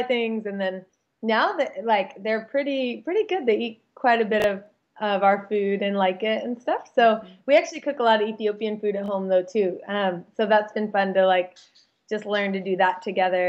things, and then now that like they're pretty pretty good. They eat quite a bit of of our food and like it and stuff. So mm-hmm. we actually cook a lot of Ethiopian food at home though too. Um, so that's been fun to like just learn to do that together